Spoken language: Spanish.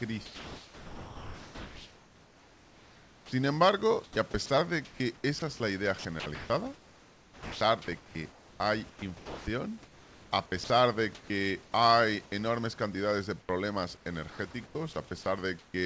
crisis en 2023. Sin embargo, y a pesar de que esa es la idea generalizada, a pesar de que hay inflación, a pesar de que hay enormes cantidades de problemas energéticos, a pesar de que